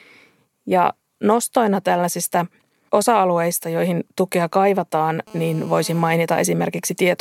Ja nostoina tällaisista osa-alueista, joihin tukea kaivataan, niin voisin mainita esimerkiksi